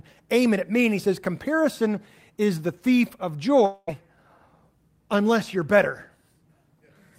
aim it at me, and he says, Comparison is the thief of joy unless you're better.